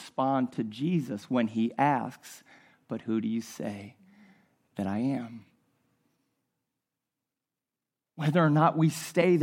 respond to Jesus when he asks, But who do you say that I am? Whether or not we stay